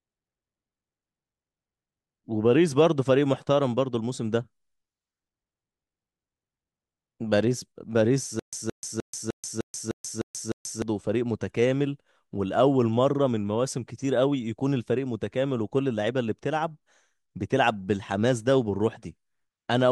وباريس برضه فريق محترم برضه الموسم ده باريس باريس برضه فريق متكامل والأول مرة من مواسم كتير قوي يكون الفريق متكامل وكل اللعيبة اللي بتلعب بتلعب بالحماس ده وبالروح دي أنا